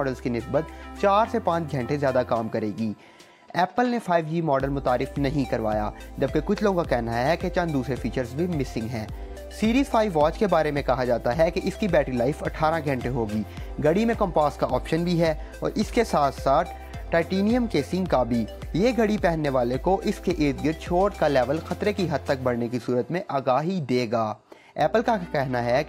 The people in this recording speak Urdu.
ماڈلز کی نسبت چار سے پانچ گھنٹے زیادہ کام کرے گی ایپل نے 5G ماڈل متعارف نہیں کروایا جبکہ کچھ لوگوں کا کہنا ہے کہ چند دوسرے فیچرز بھی مسنگ ہیں سیریز 5 واچ کے بارے میں کہا جاتا ہے کہ اس کی بیٹری لائف 18 گھنٹے ہوگی گھڑی میں کمپاس کا آپشن بھی ہے اور اس کے ساتھ ساتھ ٹائٹینیم کیسنگ کا بھی یہ گھڑی پہننے والے کو اس کے ارد گرد چھوٹ کا لیول خطرے کی حد تک بڑھنے کی صورت میں آگاہی دے گا ایپل کا کہنا ہے